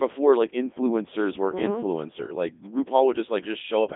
before like influencers were mm-hmm. influencer. Like RuPaul would just like just show up